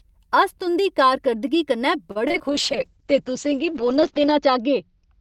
अस तुं'दी कारकर्दगी कन्नै बड़े खुश हे ते तुसें गी बोनस देना चाह्गे।